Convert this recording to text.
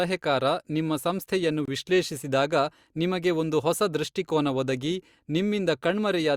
ಸಲಹೆಕಾರ ನಿಮ್ಮ ಸಂಸ್ಥೆಯನ್ನು ವಿಶ್ಲೇಷಿಸಿದಾಗ ನಿಮಗೆ ಒಂದು ಹೊಸ ದೃಷ್ಟಿಕೋನ ಒದಗಿ ನಿಮ್ಮಿಂದ ಕಣ್ಮರೆಯಾದ